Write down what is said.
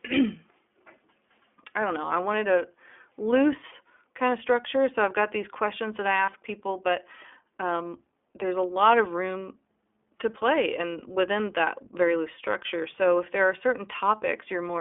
I don't know, I wanted a loose kind of structure. So I've got these questions that I ask people, but um, there's a lot of room to play and within that very loose structure. So if there are certain topics you're more